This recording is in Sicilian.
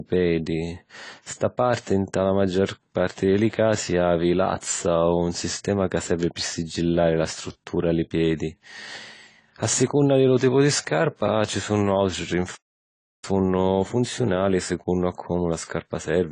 pedi. Sta parti, nta la maggior parti di li casi, havi lazza o un sistema ca servi pi sigillari la struttura a li pedi. A sicunna di lu tipu di scarpa, ci sunnu àutri rinforzi sunnu funziunali secunnu a comu la scarpa servi.